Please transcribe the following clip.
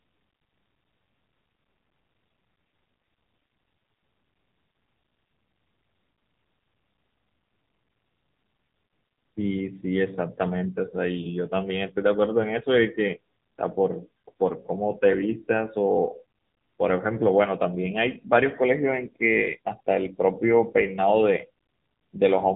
Sí, sí, exactamente. O sea, y yo también estoy de acuerdo en eso de que o sea, por por cómo te vistas o por ejemplo, bueno, también hay varios colegios en que hasta el propio peinado de de los